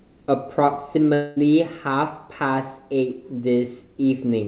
approximately half past eight this evening